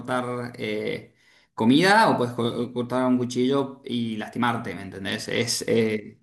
cortar eh, comida o podés co- cortar un cuchillo y lastimarte, ¿me entendés? Es, eh,